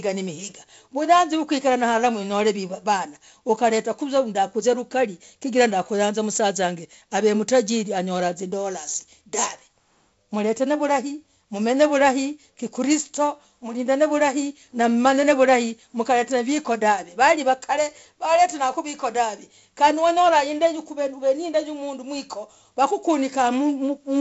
na mingaa vuyazii wakukarah harara mnyol vanaa ukaletah mnduu chigirah anyolah zindolahh dahv mletane vulai kukristo mmanyane vulai mkaletanah ku vioo dahv wakale wakuletana vikoo dahv kandi naunyolah uv hindaa vikoo wakukunikia mmmoni!